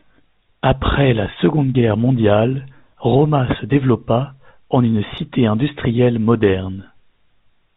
Après la Seconde Guerre mondiale, Rauma se développa en une cité industrielle moderne.